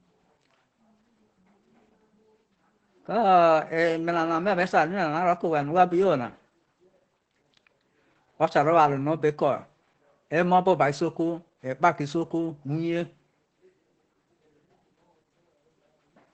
ko emenana no me̠ be ta ro̠ ko owhe̠ no wha bi yo na ote̠ro̠ oisare no o̠ emoboba isoko ekpa ko isoko uye